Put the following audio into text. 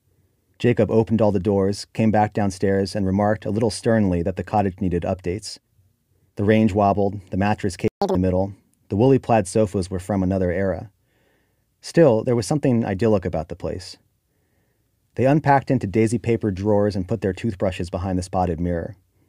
Jacob opened all the doors, came back downstairs, and remarked a little sternly that the cottage needed updates. The range wobbled, the mattress caved in the middle, the woolly plaid sofas were from another era. Still, there was something idyllic about the place. They unpacked into daisy papered drawers and put their toothbrushes behind the spotted mirror.